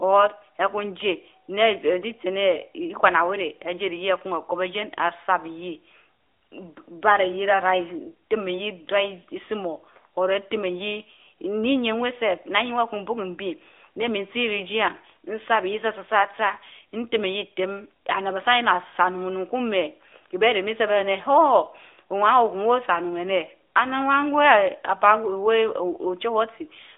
Or ekun jie neh ie itse eneh ikwan a weh reh. ejie riyi ekun ejiien asarb ijire baraa yii ara izi lim iyii nsumar or ejim iyii ni yin weh sel naa iyin weh ehun ibiikun bii neh min tii irijii yen nsarb iyii kasasaka ntim iyii tim na abaasan nsan anun kun bu meh keh beh rehmii beh ruun aneh huh! owan owokun weh osan onun eneh and owan weh eeh apaa weh eee oo ochowor otsi